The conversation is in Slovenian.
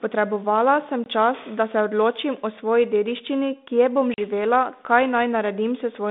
Potrebovala sem čas, da se odločim o svoji dediščini, kje bom živela, kaj naj naredim s